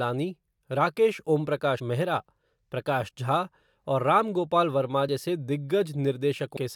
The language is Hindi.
निहलानी, राकेश ओमप्रकाश मेहरा, प्रकाश झा और राम गोपाल वर्मा जैसे दिग्गज निर्देशकों के